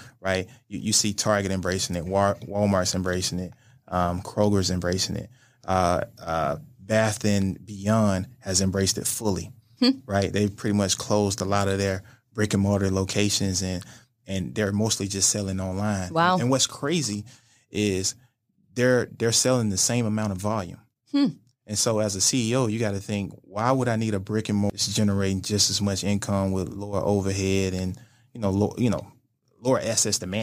right? You, you see Target embracing it, War, Walmart's embracing it, um, Kroger's embracing it. Uh, uh, Bath and Beyond has embraced it fully, hmm. right? They've pretty much closed a lot of their brick and mortar locations and and they're mostly just selling online. Wow. And what's crazy is they're they're selling the same amount of volume Hmm. And so as a CEO, you got to think, why would I need a brick and mortar that's generating just as much income with lower overhead and, you know, low, you know, lower assets to